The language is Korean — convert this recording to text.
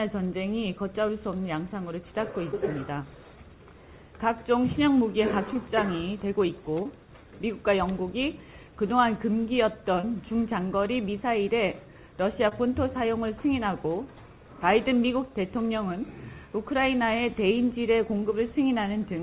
전쟁이 걷잡을 수 없는 양상으로 치닫고 있습니다. 각종 신형 무기의 가축장이 되고 있고 미국과 영국이 그동안 금기였던 중장거리 미사일의 러시아 본토 사용을 승인하고 바이든 미국 대통령은 우크라이나의 대인질의 공급을 승인하는 등